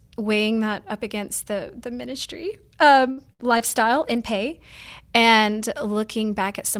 weighing that up against the the ministry um, lifestyle and pay, and looking back at